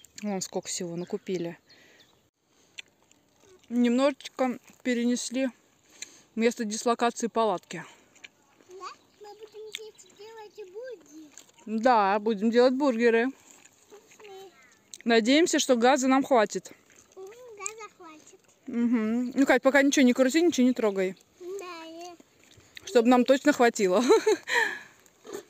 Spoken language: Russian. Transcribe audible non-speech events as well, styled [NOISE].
Вон сколько всего накупили. Немножечко перенесли место дислокации палатки. Да, мы будем здесь делать бургеры. Да, будем делать бургеры. Надеемся, что газа нам хватит. Угу, газа хватит. Угу. Ну, Кать, пока ничего не крути, ничего не трогай. Да. Чтобы нам точно хватило. [LAUGHS]